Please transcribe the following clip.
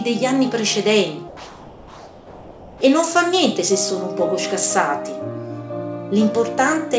degli anni precedenti, e non fa niente se sono un poco scassati. L'importante